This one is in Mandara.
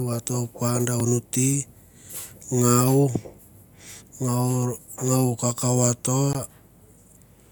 vato, panda unu tea ngau, ngau kakau vato,